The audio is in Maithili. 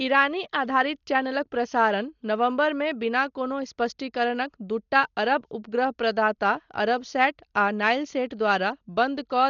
ईरानी आधारित चैनलक प्रसारण नवम्बरमे बिना कोनो स्पष्टीकरणक दूटा अरब उपग्रह प्रदाता अरबसैट आ नाइलसैट द्वारा बन्द कऽ